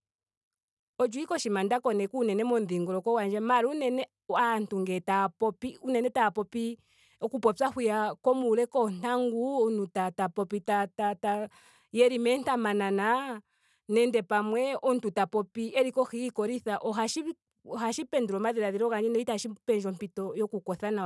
Olyo ashike oshinima sha koneka unene momudhingoloko gwandje. Maara unene ngele aantu taya popi unene taya popi oku popya hwiya komuule koontangu. omuntu ta popi ta- ta- ta yeli moontamanana nenge pamwe omuntu ta popi eli kohi yiiikolitha. ohashi ohashi pendula omadhiladhilo gandje. na itashi pendje ompito yoku kotha nawa